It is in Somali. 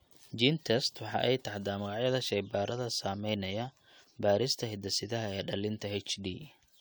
GeneTests waxa ay taxdaa magacyada shaybaadhada samaynaya baadhista hidde-sidaha ee dhallinta HD.